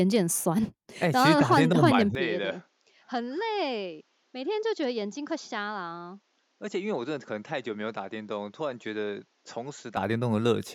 睛很酸，然后换换点别的，很累，每天就觉得眼睛快瞎了。而且因为我真的可能太久没有打电动，突然觉得重拾打电动的热情。